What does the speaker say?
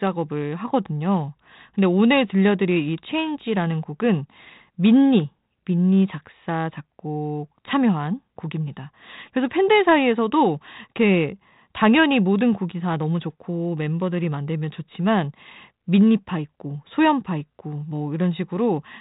작업을 하거든요. 근데 오늘 들려드릴 이 체인지라는 곡은 민니 민니 작사 작곡 참여한 곡입니다. 그래서 팬들 사이에서도 이렇게 당연히 모든 곡이 다 너무 좋고 멤버들이 만들면 좋지만 민니파 있고 소연파 있고 뭐 이런 식으로